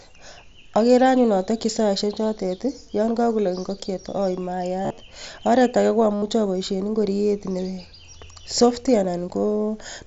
Agere anyun otokyii saisiechotet i ton kokolog ingokyeet aib maayat. Oretage ko amuche aboishien ingoriet nenyigis anan ko